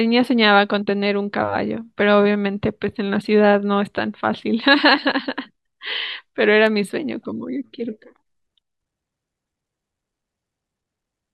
niña soñaba con tener un caballo, pero obviamente pues en la ciudad no es tan fácil. Pero era mi sueño, como yo quiero. un caballo.